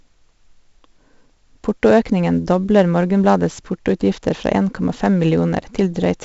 Portoøkningen dobler Morgenbladets portoutgifter fra 1,5 millioner til drøyt